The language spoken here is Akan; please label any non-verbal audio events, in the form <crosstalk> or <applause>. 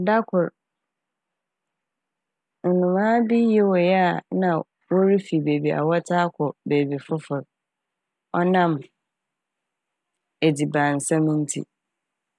<noise> Da kor nomaa bi <noise> nyewee a na worifi beebi a wɔtse akɔ beebi fofor ɔnam edzibansɛm ntsi.